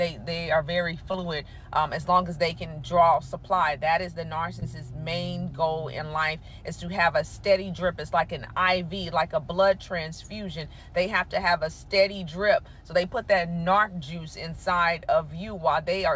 they, they are very fluid um, as long as they can draw supply. That is the narcissist's main goal in life is to have a steady drip. It's like an IV, like a blood transfusion. They have to have a steady drip. So they put that narc juice inside of you while they are